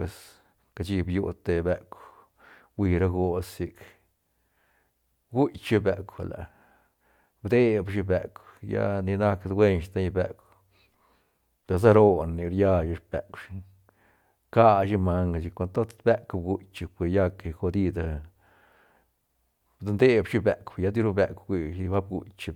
pues cashi biu te beuk hui ra gots sic guitk shi beuk huila deb shi beuk lla ni nac dueñ steiñ beuk tasa ron nic riashi speuk shi bcaa shi manga chic con tod beuk guitk shi fuia lla que godid ah ndeeb shi beuk lla diru beuk hui ba guitk shi